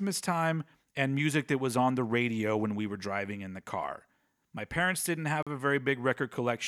time and music that was on the radio when we were driving in the car. My parents didn't have a very big record collection.